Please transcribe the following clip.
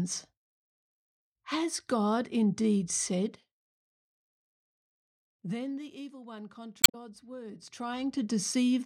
Has God indeed said? Then the evil one contradicts God's words, trying to deceive